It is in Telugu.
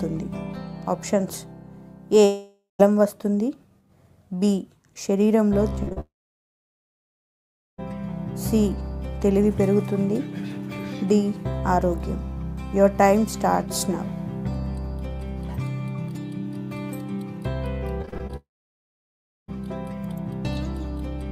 ఆప్షన్స్ ఏ బలం వస్తుంది బి శరీరంలో చెడు సి తెలివి పెరుగుతుంది డి ఆరోగ్యం యువర్ టైం స్టార్ట్స్ నవ్